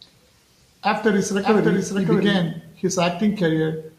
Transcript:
After his recovery he began his acting career